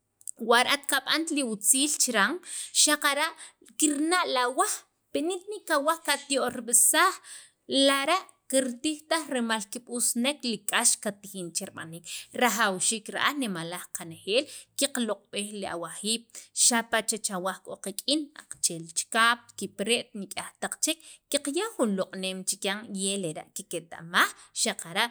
wa ra'at kab'ant li otziil chiran xaqara' kirna' li awaj pini't ni kawaj katiob'irsaj lara' kirtij taj rimal kib'usnek li k'ax kattijin che rib'aniik rajawxiik nemalaj qanejeel kaqloq'b'ej li awajiib' xapa' chech awaj k'o qak'in, aqache' chikap kipre't nik'yaj chek qaqya' jun loq'neem chikyan y e lera' kiketa'maj xaqara'